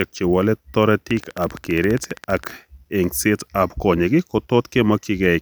chewole, toretik ab kereet, ak eng'seet ab konyek kotot kemakyikee